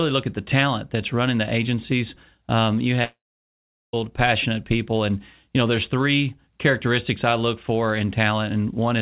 look at the talent that's running the agencies, um, you have skilled, passionate people, and you know, there's three characteristics I look for in talent, and one